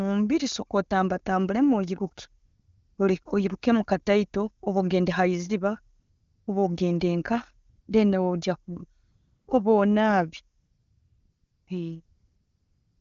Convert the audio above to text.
mumubiri sooka tambuletambulemu oyirekemu kataito orba ogenda haiziba orba ogende nka, then obe onabe.